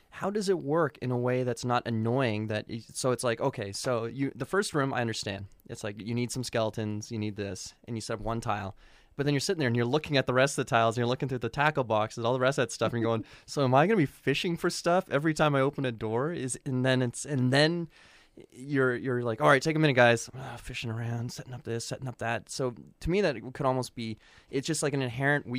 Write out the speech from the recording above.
how does it work in a way that's not annoying that so it's like okay so you the first room I understand it's like you need some skeletons you need this and you set one tile but then you're sitting there and you're looking at the rest of the tiles and you're looking through the tackle boxes all the rest of that stuff and you're going so am I going to be fishing for stuff every time I open a door is and then it's and then you're you're like all right take a minute guys ah, fishing around setting up this setting up that so to me that could almost be it's just like an inherent